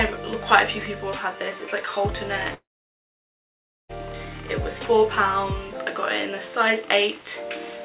quite a few people have had this. It's like halter neck, It was £4. I got it in a size 8